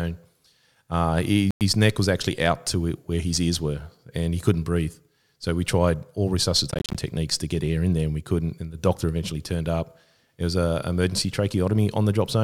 Uh, he, his neck was actually out to where his ears were, and he couldn't breathe. So we tried all resuscitation techniques to get air in there, and we couldn't. And the doctor eventually turned up. It was an emergency tracheotomy on the drop zone,